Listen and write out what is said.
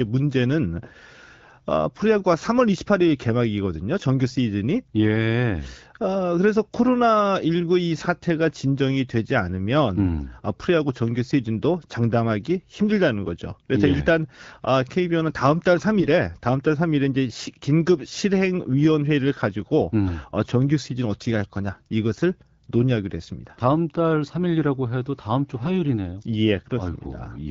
문제는 어, 아, 프리야구가 3월 28일 개막이거든요. 정규 시즌이. 예. 어, 그래서 코로나 19이 사태가 진정이 되지 않으면 음. 어, 아, 프리야구 정규 시즌도 장담하기 힘들다는 거죠. 그래서 예. 일단 어, KBO는 다음 달 3일에 다음 달 3일에 이제 시, 긴급 실행 위원회를 가지고 음. 어, 정규 시즌 어떻게 할 거냐 이것을 논의하기로 했습니다. 다음 달 3일이라고 해도 다음 주 화요일이네요. 예, 그렇습니다. 아이고,